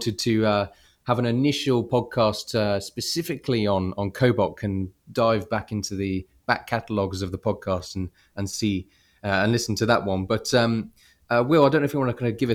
wanted to uh, have an initial podcast uh, specifically on on cobalt can dive back into the back catalogs of the podcast and and see uh, and listen to that one. But um, uh, Will, I don't know if you want to kind of give us